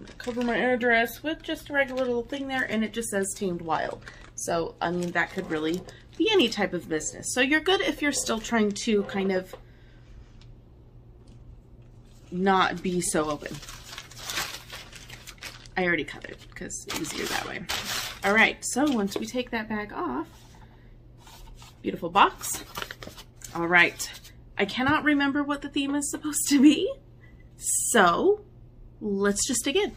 gonna cover my address with just a regular little thing there, and it just says Tamed Wild. So, I mean, that could really be any type of business. So you're good if you're still trying to kind of not be so open. I already cut it because easier that way. All right, so once we take that bag off, Beautiful box. All right. I cannot remember what the theme is supposed to be. So let's just dig in.